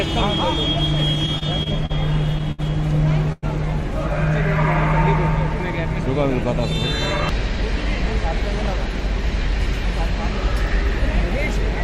बैठता हूँ हाँ, हाँ।